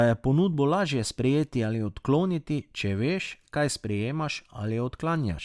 je ponudbo laže sprejeti ali odkloniti, če veš, kaj sprejemaš ali odklanjaš.